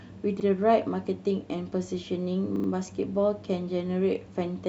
with the right marketing and positioning basketball can generate